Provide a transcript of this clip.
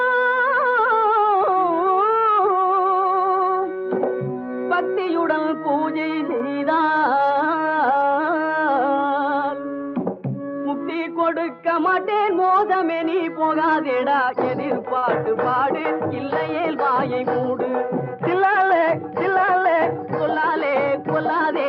பக்தியுடன் பூஜை செய்தால் முக்தி கொடுக்க மாட்டேன் மோதமே நீ போகாதேடா எதிர்பாட்டு பாடு இல்லையே வாயை மூடு சில்லாலே சில்லாலே சொல்லாலே கொல்லாதே